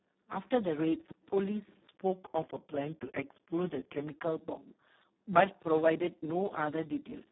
after the raids police spoke of a plan to explode a chemical bomb but provided no other details